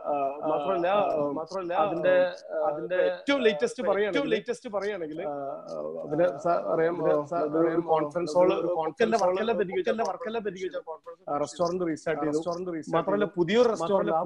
മാത്രമല്ല അതിന്റെ ഇപ്പൊ ഏറ്റവും ലേറ്റസ്റ്റ് പറയുകയാണെങ്കിൽ പിന്നെ അറിയാം ഒരു കോൺഫറൻസ് ഹോള് ഒക്കെ എല്ലാം വർക്കെല്ലാം പറ്റി വെച്ചാൽ കോൺഫറൻസ് ഫിനിഷ് ചെയ്തു റെസ്റ്റോറന്റ് റീസ്റ്റാർട്ട് ചെയ്തു മാത്രമല്ല